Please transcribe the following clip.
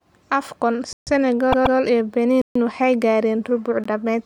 Afcon: Senegal iyo Benin waxay gaareen rubuc-dhammeed.